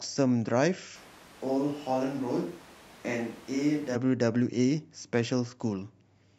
Bloxhome Drive Old Holland Road and A W W A Special School